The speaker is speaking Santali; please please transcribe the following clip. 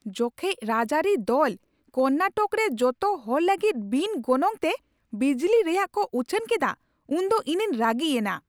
ᱡᱚᱠᱷᱮᱡ ᱨᱟᱡᱽᱟᱹᱨᱤ ᱫᱚᱞ ᱠᱚᱨᱱᱟᱴᱚᱠ ᱨᱮ ᱡᱚᱛᱚ ᱦᱚᱲ ᱞᱟᱹᱜᱤᱫ ᱵᱤᱱ ᱜᱚᱱᱚᱝᱛᱮ ᱵᱤᱡᱽᱞᱤ ᱨᱮᱭᱟᱜ ᱠᱚ ᱩᱪᱷᱟᱹᱱ ᱠᱮᱫᱟ ᱩᱱᱫᱚ ᱤᱧᱤᱧ ᱨᱟᱹᱜᱤ ᱮᱱᱟ ᱾